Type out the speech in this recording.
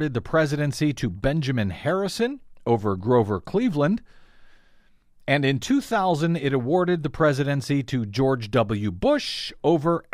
the presidency to Benjamin Harrison over Grover Cleveland. And in 2000, it awarded the presidency to George W. Bush over